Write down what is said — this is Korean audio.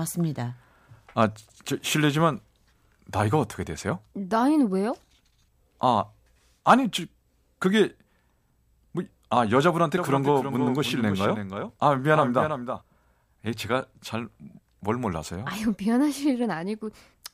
튀어나왔습니다. 아, 저, 실례지만 나이가 어떻게 되세요? 나이는 왜요? 아, 아니, 저, 그게 아, 여자분한테 그런 거 묻는 거 실례인가요? 아, 미안합니다. 에 제가 잘 뭘 몰라서요? 아유, 미안하실 일은 아니고